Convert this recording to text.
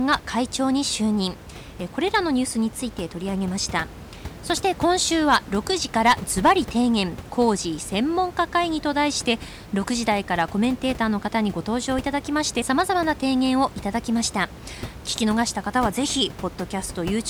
が会長に就任。これらのニュースについて取り上げました。そして今週は6時からズバリ提言工事専門家会議と題して6時台からコメンテーターの方にご登場いただきまして様々な提言をいただきました。聞き逃した方はぜひ、ポッドキャスト YouTube